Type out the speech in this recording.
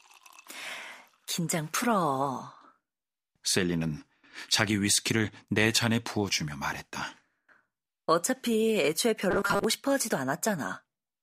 긴장 풀어. 셀리는 자기 위스키를 내 잔에 부어주며 말했다. 어차피 애초에 별로 가고 싶어 하지도 않았잖아.